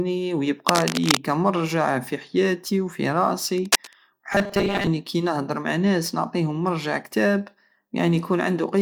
ويبقالي كمرجع في حياتي وفي راسي حتى يعني كي نهدر مع ناس نعطيهم مرجع كتاب يعني يكون عندو